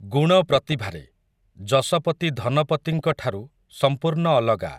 ଗୁଣ ପ୍ରତିଭାରେ, ଯଶପତି ଧନପତିଙ୍କଠାରୁ, ସମ୍ପୂର୍ଣ୍ଣ ଅଲଗା ।